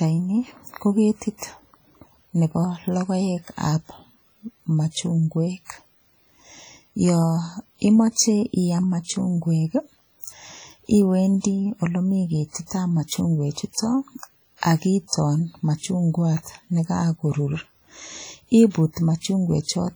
ni ko ketit nebo lokoek ap machunguek, yo imache iyam machunguek iwendi olemi ketit ap machunguek chuto akiton machungwat nekakorur iput machunguek chuto